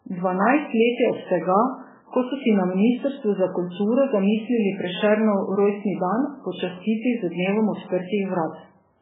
Dvanajst let je od tega, ko so si na ministrstvu za kulturo zamislili Prešernov rojstni dan počastiti z dnevom odprtih vrat.